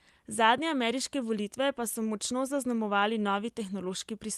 Zadnje ameriške volitve pa so močno zaznamovali novi tehnološki